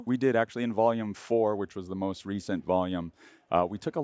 We did actually in volume four, which was the most recent volume. Uh, we took a